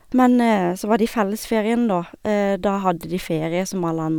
Men så var det i fellesferien, da, da hadde de ferie som alle